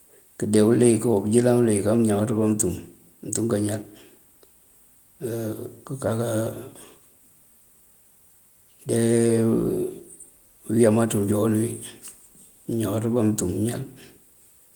Kunde uliyëk wun, bëënjëlan uliyëk amëëñáwáaţ bá mëëntum, mëëntum káañáal. këkáakaa ndee uyámaţ unjon wí mëëñáawáaţ bá mëëntum mëëñáal.